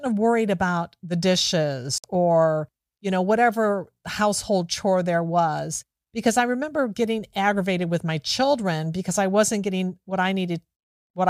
have worried about the dishes or, you know, whatever household chore there was because I remember getting aggravated with my children because I wasn't getting what I needed, what